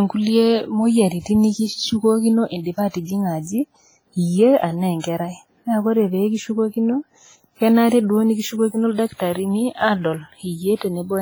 kulie moyiaritin nikishukokino indipa atijing'a aji iyie anaa enkerai. Neeku ore pekishukokino kenare nikishukokino ildakitarini adol iyie tenebo